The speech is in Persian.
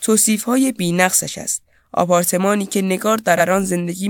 توصیف های نقصش است آپارتمانی که نگار در آن زندگی